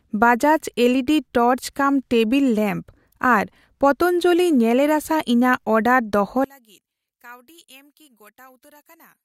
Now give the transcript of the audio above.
Bajaj LED torch cum table lamp, ᱟᱨ ᱯᱟᱛᱟᱱᱡᱟᱞᱤ ᱧᱮᱞᱮ ᱨᱟᱥᱟ ᱤᱧᱟᱜ ᱚᱰᱟᱨ ᱫᱚᱦᱚ ᱞᱟᱹᱜᱤᱫ ᱠᱟᱹᱣᱰᱤ ᱮᱢ ᱠᱤ ᱜᱚᱴᱟ ᱩᱛᱟᱹᱨ ᱟᱠᱟᱱᱟ ?